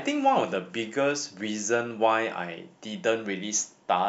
think one of the biggest reason why I didn't really start